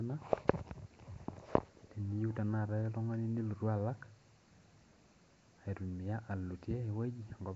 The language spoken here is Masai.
kelotu aitumia alotie enkop